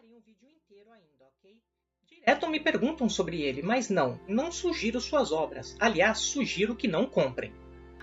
Direto me perguntam sobre ele, mas não, não sugiro suas obras. Aliás, sugiro que não comprem.